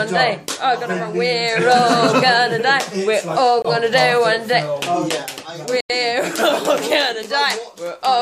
day. Oh, gonna run. We're all gonna die. We're all gonna die one day. We're all gonna die. We're all